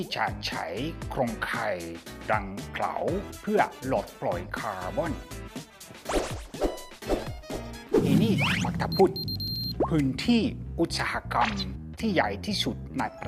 จะใช้โครงข่ายดังกล่าวเพื่อลดปล่อยคาร์บอนที่นี่มักพะพธพื้นที่อุตสาหกรรมที่ใหญ่ที่สุดในปร